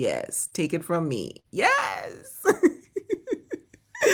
Yes, take it from me. Yes!